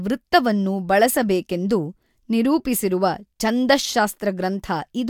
ವೃತ್ತವನ್ನು ಬಳಸಬೇಕೆಂದು ನಿರೂಪಿಸಿರುವ ಛಂದಃಶಾಸ್ತ್ರಗ್ರಂಥ